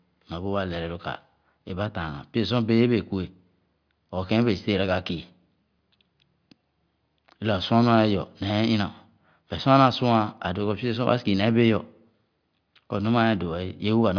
nɔ bèè waa lɛla ye lõ gha, é ba taaghàn, pye sor bee é bèè kue or kẽn é bèè sie gara kii, lõ a´sua nu aa ye yɔ, nee ina. But sor a´naa sua, ã dõõ kɔ pye-sor ba si´ne bẽ yor kɔ numa ã ye dõõ é, ye wuga